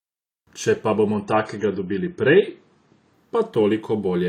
Če pa bomo takega dobili prej, pa toliko bolje.